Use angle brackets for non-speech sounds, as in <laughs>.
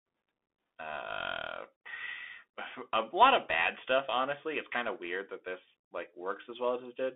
uh, <laughs> a lot of bad stuff. Honestly, it's kind of weird that this like works as well as it did,